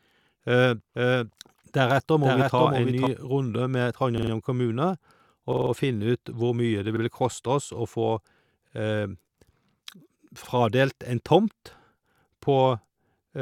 Deretter må vi ta ei ny runde med Trondhjem kommune, og finne ut hvor mye det vil koste oss å få fradelt en tomt på